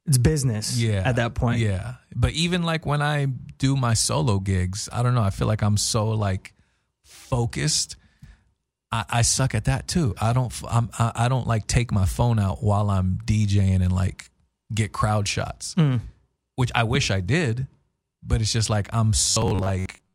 it's business. Yeah. At that point. Yeah. But even like when I do my solo gigs, I don't know. I feel like I'm so like focused I, I suck at that too. I don't I'm, I don't like take my phone out while I'm DJing and like get crowd shots, mm. which I wish I did, but it's just like I'm so like